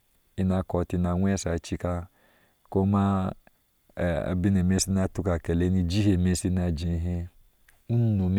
ina koti ni agwe sha cika kuma ubin ene shina tuk akelɛɛni iju eme shina jɛɛhɛ unom